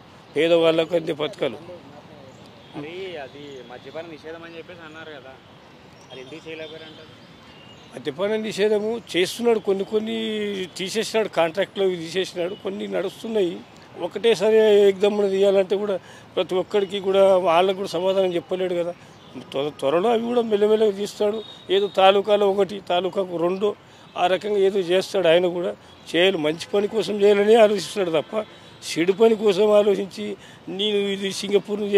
పేదవాళ్ళకు అందే పథకాలు మద్యపాన నిషేధము చేస్తున్నాడు కొన్ని కొన్ని తీసేసినాడు కాంట్రాక్ట్లో తీసేసినాడు కొన్ని నడుస్తున్నాయి ఒకటేసారి ఎగ్జామ్ తీయాలంటే కూడా ప్రతి ఒక్కరికి కూడా వాళ్ళకు కూడా సమాధానం చెప్పలేడు కదా త్వర త్వరలో అవి కూడా మెల్లమెల్లగా తీస్తాడు ఏదో తాలూకాలో ఒకటి తాలూకాకు రెండు ఆ రకంగా ఏదో చేస్తాడు ఆయన కూడా చేయాలి మంచి పని కోసం చేయాలని ఆలోచిస్తున్నాడు తప్ప చెడు పని కోసం ఆలోచించి నేను ఇది సింగపూర్ని